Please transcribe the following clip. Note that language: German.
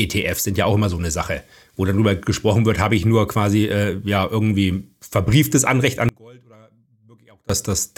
Gold-ETFs, sind ja auch immer so eine Sache, wo darüber gesprochen wird, habe ich nur quasi äh, ja irgendwie verbrieftes Anrecht an das, das